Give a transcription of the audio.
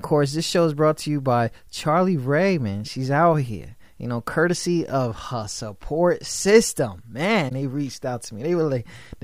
course, this show is brought to you by Charlie Rae, man. She's out here. You know, courtesy of her support system. Man, they reached out to me. They were like, they